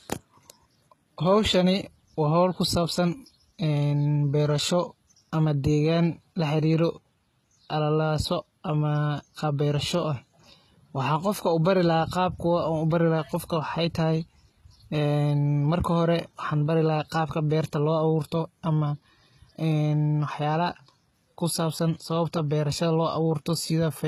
Hawshani waa hawl ku sabsan ee beerasho ama deegan laxariiro alalasa ama qaab beerasho ah. Waxaan qofka u bari laha qaabka aan u bari laha qofka waxay tahay marka hore waxaan bari laha qaabka beerta loo abuurto ama ee waxayaala ku sabsan sababta beerashada loo abuurto sida